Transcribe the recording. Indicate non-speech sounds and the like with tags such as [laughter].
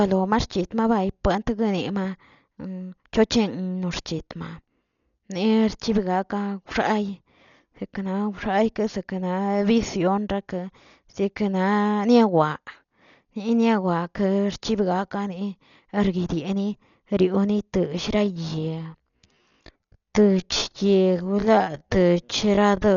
marchit mabay bantegui ma [hesitation] chochen norchitma nerchibigaka ay jekanak xway esekena visión raka sekena niowa iniowarke xchibigakeneꞌ arguidieni rioritni sheracheya toch yerajwey yera